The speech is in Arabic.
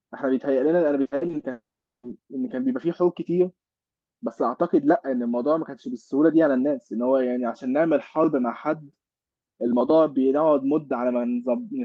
احنا بيتهيأ لنا انا بيتهيألي ان كان يعني ان كان بيبقى في حروب كتير بس اعتقد لا ان الموضوع ما كانش بالسهولة دي على الناس ان هو يعني عشان نعمل حرب مع حد الموضوع بنقعد مدة على ما نظبط